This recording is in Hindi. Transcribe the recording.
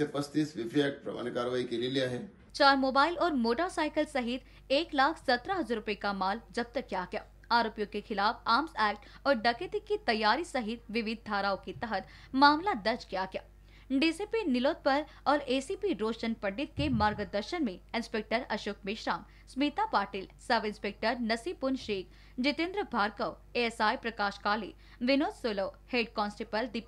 पस्तीस कार्रवाई प्रमाणे कारवाई लिया आहे चार मोबाइल और मोटरसाइकिल सहित एक लाख सत्रह हजार रूपए का माल जब्त किया गया आरोपियों के खिलाफ आर्म्स एक्ट और डकैती की तैयारी सहित विविध धाराओं के तहत मामला दर्ज किया गया डीसीपी नीलोत्पल और एसीपी रोशन पंडित के मार्गदर्शन में inspector Ashok Mishram Smita Patil sub inspector Nasipun Shaikh Jitendra Bhargav ASI Prakash Kale Vinod Solo head constable